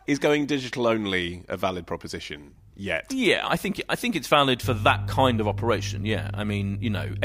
is going digital only a valid proposition yet? Yeah, I think I think it's valid for that kind of operation. Yeah, I mean, you know,